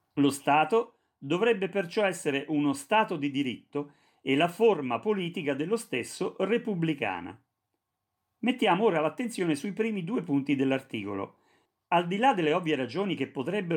Lo Stato dovrebbe perciò essere uno Stato di diritto e la forma politica dello stesso repubblicana. Mettiamo ora l'attenzione sui primi due punti dell'articolo, al di là delle ovvie ragioni che potrebbero